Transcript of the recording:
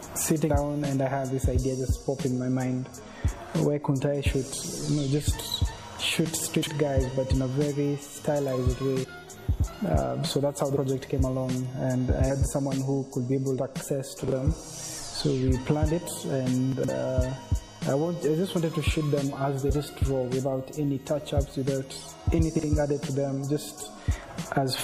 sitting down and I had this idea just pop in my mind. Why couldn't I shoot you know, just shoot street guys but in a very stylized way? Um, so that's how the project came along and I had someone who could be able access to them. So we planned it and uh, I, want, I, just wanted to shoot them as they just raw, without any touch-ups, without anything added to them, just as